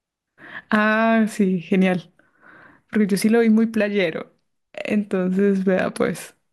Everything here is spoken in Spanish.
Ah, sí, genial. Porque yo sí lo vi muy playero. Entonces, vea pues.